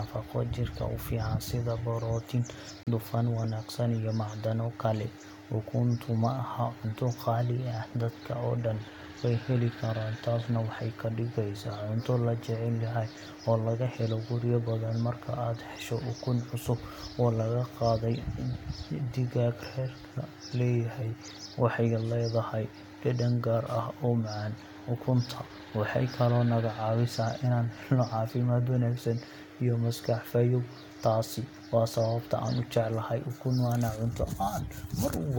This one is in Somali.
nafaqo jirka u fiican sida borotiin, dufan wanaagsan, iyo macdano kale. Ukuntu ma aha cunto qaali ah, dadka oo dhan way heli karaan, taasna waxay ka dhigaysaa cunto la jecel yahay oo laga helo guryo badan. Marka aad hesho ukun cusub oo laga qaaday digaag reerka leeyahay, waxay leedahay dhadhan gaar ah oo macaan. Ukunta waxay kaloo naga caawisaa inaan helno caafimaad wanaagsan iyo maskax fayoow. Taasi waa sababta aan u jeclahay ukun, waana cunto aan mar